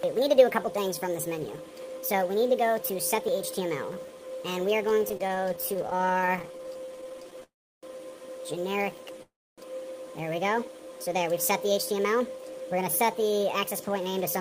We need to do a couple things from this menu. So we need to go to set the HTML. And we are going to go to our generic. There we go. So there, we've set the HTML. We're going to set the access point name to